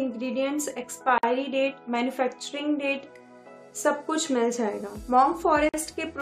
ingredients expiry date manufacturing date सब कुछ मिल जाएगा मॉन्ग फॉरेस्ट के